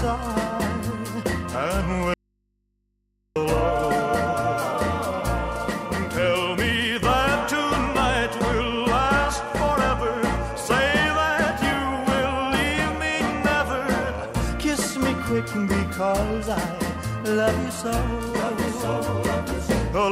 sigh and so low. Tell me that tonight will last forever. Say that you will leave me never. Kiss me quick because I love you so. Love you so. Love you so.